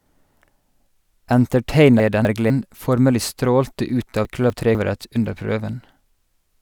Entertainergleden formelig strålte ut av trekløveret under prøven.